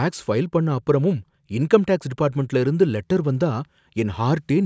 tax file பண்ண அப்புறமும் income tax டிபார்ட்மென்ட்ல இருந்து லெட்டர் வந்தா என் ஹார்ட்டே